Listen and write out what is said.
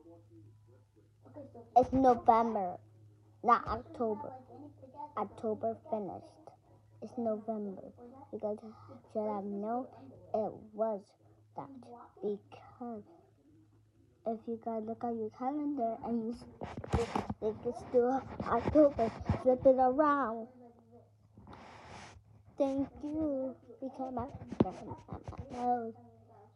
It's November, not October. October finished. It's November. You guys should have known it was that because if you guys look at your calendar and you think it's still October, flip it around. Thank you. Because my nose.